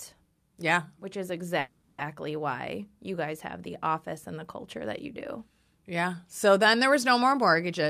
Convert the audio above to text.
Yeah. Which is exactly why you guys have the office and the culture that you do. Yeah. So then there was no more mortgages.